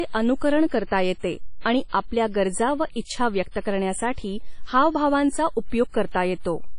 अनुकरण करता येते आणि आपल्या गरजा व इच्छा व्यक्त करण्यासाठी हावभावांचा उपयोग करता येतो.